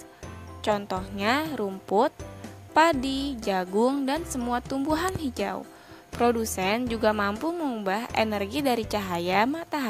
Contohnya rumput, padi, jagung, dan semua tumbuhan hijau. Produsen juga mampu mengubah energi dari cahaya matahari